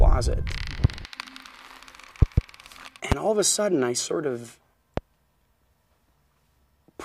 closet. And all of a sudden, I sort of